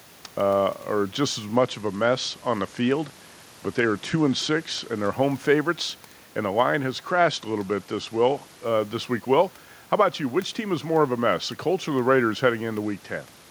uh, are just as much of a mess on the field, but they are two and six, and they're home favorites. And the line has crashed a little bit this will uh, this week. Will, how about you? Which team is more of a mess, the Colts or the Raiders, heading into Week Ten?